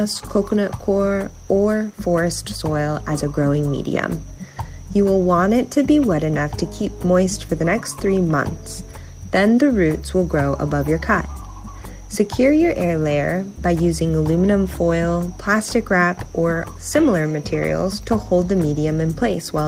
coconut coir, or forest soil as a growing medium. You will want it to be wet enough to keep moist for the next three months. Then the roots will grow above your cut. Secure your air layer by using aluminum foil, plastic wrap, or similar materials to hold the medium in place while